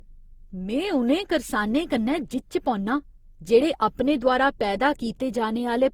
में उ'नें करसाने कन्नै जिच्च पौन्नां जेह्ड़े अपने द्वारा पैदा कीते जाने आह्‌ले